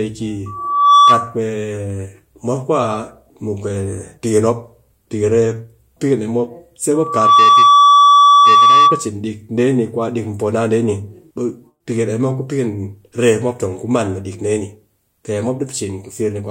ki kat mop ku mee pikin mop, pikin reep, ku pikin em mop, sai mop kaat poo, pee kat dang mop kɨ cin ɗik dee ni, kwa ɗik mi poo naan dee ni, pikin em mop ku pikin reep mop tong ku man mɨ dik dee ni pe miop di cin kufir ni